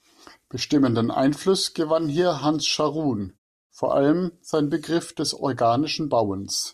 Bestimmenden Einfluss gewann hier Hans Scharoun, vor allem sein Begriff des „organischen Bauens“.